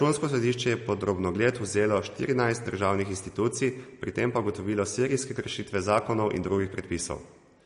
Računsko sodišče je pod drobnogled vzelo štirinajst državnih institucij, pri tem pa ugotovilo serijske kršitve zakonov in drugih predpisov.